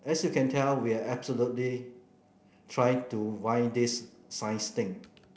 as you can tell we are absolutely trying to wing this science thing